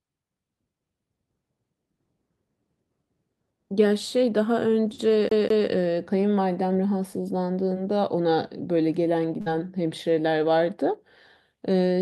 Ya şey daha önce e, kayınvalidem rahatsızlandığında ona böyle gelen giden hemşireler vardı. E,